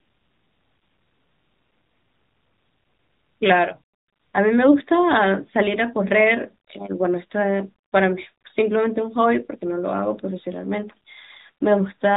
Claro. A mí me gusta salir a correr. eh, bueno, esto es para mí es simplemente un hobby porque no lo hago profesionalmente. Me